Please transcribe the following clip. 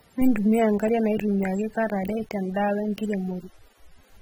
Mintumia nkariak naitumiaki kat yaree tendaa wenkiremore.